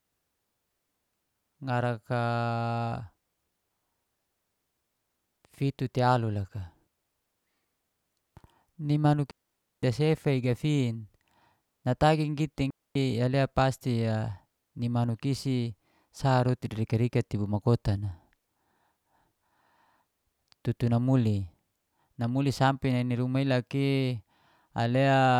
ngarak a fitu te alu te loka, ni manuk dasefa i gafin. Natagi gitinggi ale pasti a ni manuk isi sa darikat-rikat bo ma kotan a. Tutu namuli, namuli sampe nai ni ruma ilaka i alea